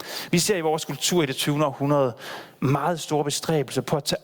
Vi ser i vores kultur i det 20. århundrede meget store bestræbelser på at tage